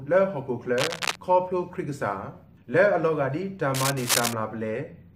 လဲဟော်ကိုကလဲခေါ်ဖလိုခရစ်ကစားလဲအလောကဒီတာမနီတာမလာပလဲ